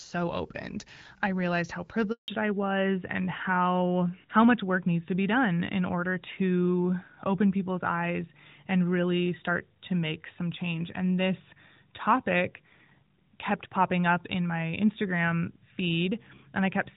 so opened. I realized how privileged I was and how how much work needs to be done in order to open people's eyes and really start to make some change. And this topic kept popping up in my Instagram feed, and I kept